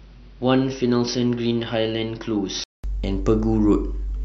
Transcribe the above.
one Finlayson Green Highland Close and Pegu Road